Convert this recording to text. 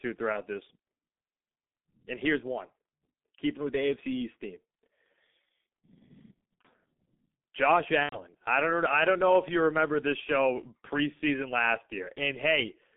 too throughout this. And here's one keeping with the AFC East theme. Josh Allen. I don't know. I don't know if you remember this show preseason last year. And hey,